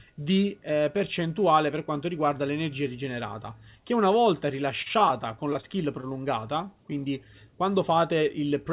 di eh, percentuale per quanto riguarda l'energia rigenerata, che una volta rilasciata con la skill prolungata, quindi quando fate il